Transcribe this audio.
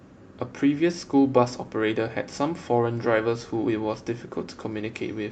a previous school bus operator had some foreign drivers who it was difficult to communicate with